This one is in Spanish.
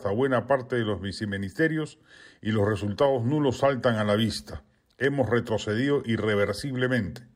buena parte de los viceministerios, y los resultados nulos saltan a la vista. Hemos retrocedido irreversiblemente.